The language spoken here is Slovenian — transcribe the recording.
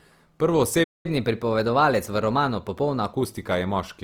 Prvoosebni pripovedovalec v romanu Popolna akustika je moški.